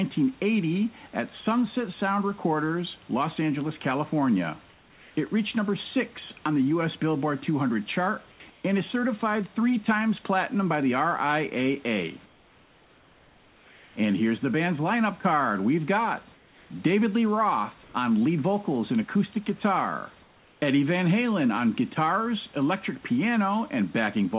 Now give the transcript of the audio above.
1980 at Sunset Sound Recorders, Los Angeles, California. It reached number six on the US Billboard 200 chart and is certified three times platinum by the RIAA. And here's the band's lineup card. We've got David Lee Roth on lead vocals and acoustic guitar, Eddie Van Halen on guitars, electric piano, and backing